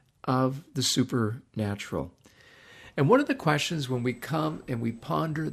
of the supernatural. And one of the questions when we come and we ponder